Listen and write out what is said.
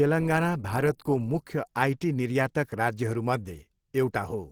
तेलङ्गाना भारतको मुख्य आइटी निर्यातक राज्यहरूमध्ये एउटा हो।